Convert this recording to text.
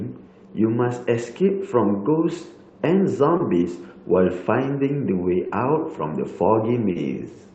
you must escape from ghosts and zombies while finding the way out from the foggy maze